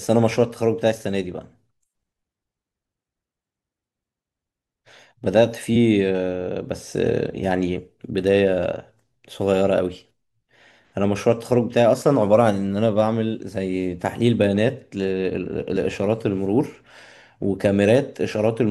انا مشروع التخرج بتاعي السنه دي بقى بدات فيه آه، بس آه، يعني بدايه صغيره قوي انا مشروع التخرج بتاعي اصلا عباره عن ان انا بعمل زي تحليل بيانات ل- لاشارات المرور وكاميرات اشارات